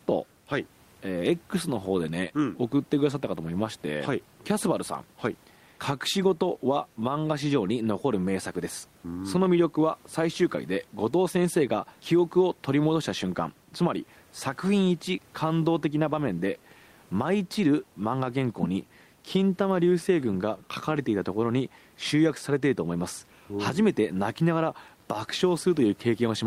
ト。はい。えー、X の方でね、送ってくださった方もいまして、はい、キャスバルさん。はい隠し事は漫画史上に残る名作です、うん、その魅力は最終回で後藤先生が記憶を取り戻した瞬間つまり作品一感動的な場面で舞い散る漫画原稿に金玉流星群が書かれていたところに集約されていると思います、うん、初めて泣きながら爆笑するという経験をし